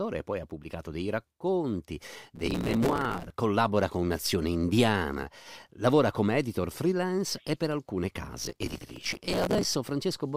e poi ha pubblicato dei racconti, dei memoir, collabora con Nazione Indiana, lavora come editor freelance e per alcune case editrici. E adesso Francesco